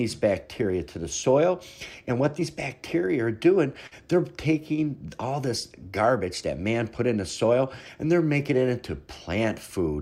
these bacteria to the soil. And what these bacteria are doing, they're taking all this garbage that man put in the soil and they're making it into plant food.